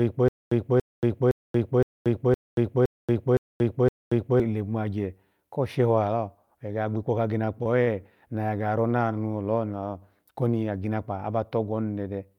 lenu agye ni ya shehoni lalo oya gege gbo ikpe akinakpa oye oya gege ya rona oleho ni lalo koni akinakpa ba ogwonu dede,